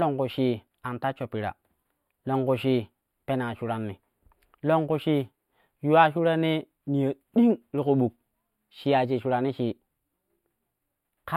longku shii an tashsho pira longku shii pena shurani, longku shii yuwa shuran ye niyo ding ti ku buk shiya shik shurani shii. Kaa